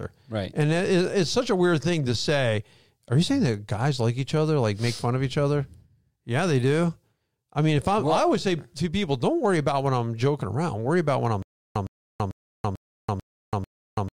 right? And it, it's such a weird thing to say. Are you saying that guys like each other, like make fun of each other? Yeah, they do. I mean, if i well, I always say to people, don't worry about when I'm joking around. Worry about when I'm